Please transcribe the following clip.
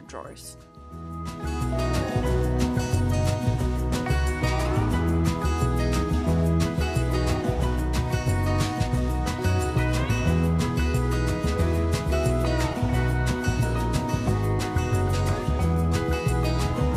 drawers.